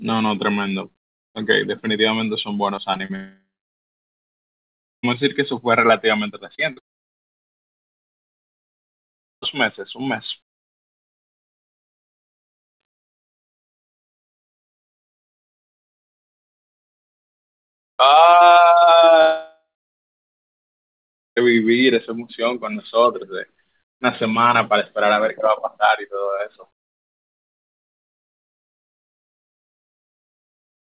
no, no, tremendo. Ok, definitivamente son buenos animes. podemos decir que eso fue relativamente reciente. O dos meses, un mes. Ah, vivir esa emoción con nosotros de una semana para esperar a ver qué va a pasar y todo eso.